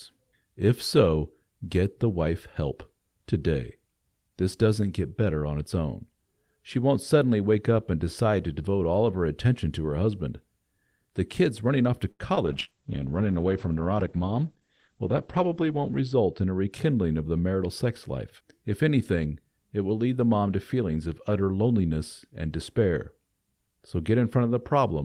If so, get the wife help today. This doesn't get better on its own. She won't suddenly wake up and decide to devote all of her attention to her husband. The kids running off to college and running away from neurotic mom, well, that probably won't result in a rekindling of the marital sex life. If anything, it will lead the mom to feelings of utter loneliness and despair. So get in front of the problem